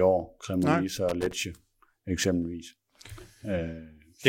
år, Cremonese og Lecce eksempelvis. Øh, det